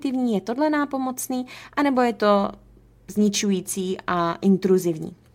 je tohle nápomocný, anebo je to zničující a intruzivní.